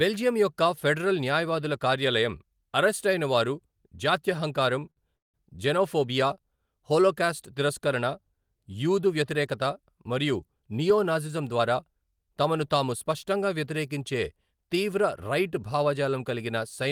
Belgium యొక్క federal న్యాయవాదుల కార్యాలయం, అరెస్టయిన వారు 'జాత్యహంకారం, జెనోఫోబియా, హోలోకాస్ట్ తిరస్కరణ, యూదు వ్యతిరేకత మరియు నియో నాజిజం ద్వారా తమను తాము స్పష్టంగా వ్యక్తీకరించే తీవ్ర రైట్ భావజాలం కలిగిన